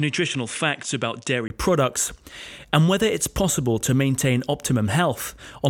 nutritional facts about dairy products, and whether it's possible to maintain optimum health on